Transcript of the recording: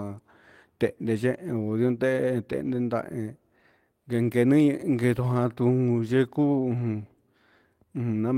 tende yee ute tende nrá inke niu iyian nyenkuu iin na